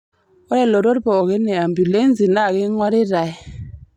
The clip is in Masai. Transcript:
Ore lotot pookin e ambulensi naa keing'oritai